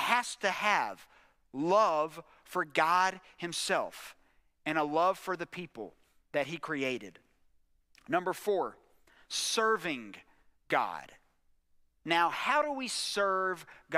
has to have love for God Himself and a love for the people that He created. Number four, serving God. Now, how do we serve